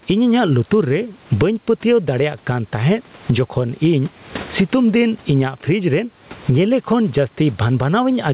ᱤᱧ ᱤᱧᱟᱹᱜ ᱞᱩᱛᱩᱨᱜᱮ ᱵᱟᱹᱧ ᱯᱟᱹᱛᱭᱟᱹᱣ ᱫᱟᱲᱮᱭᱟᱜ ᱠᱟᱱ ᱛᱟᱦᱮᱸᱫ ᱡᱚᱠᱷᱚᱱ ᱤᱧ ᱥᱤᱛᱩᱝ ᱫᱤᱱ ᱤᱧᱟᱹᱜ ᱯᱷᱨᱤᱡᱽ ᱨᱮᱱ ᱧᱮᱞᱮ ᱠᱷᱚᱱ ᱡᱟᱹᱥᱛᱤ ᱵᱷᱟᱱᱼᱵᱷᱟᱱᱟᱣ ᱤᱧ